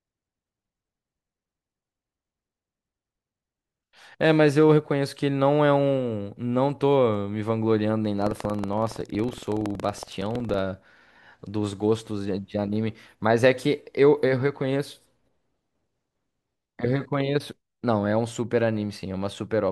É, mas eu reconheço que ele não é um. Não tô me vangloriando nem nada, falando, nossa, eu sou o bastião da, dos gostos de, de anime. Mas é que eu, eu reconheço. Eu reconheço. Não, é um super anime, sim. É uma super